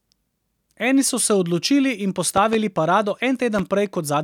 Eni so se odločili in postavili parado en teden prej kot